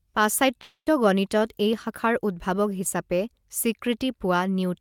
পাশ্চাত্য গণিতত এই শাখাৰ উদ্ভাৱক হিচাপে স্বীকৃতি পোৱা